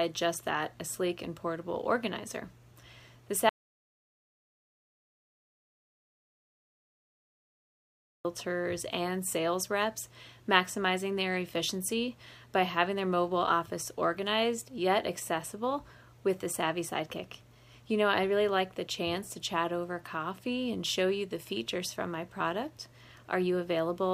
just that, a sleek and portable organizer. The Savvy realtors and sales reps, maximizing their efficiency by having their mobile office organized yet accessible with the Savvy Sidekick. You know, I really like the chance to chat over coffee and show you the features from my product. Are you available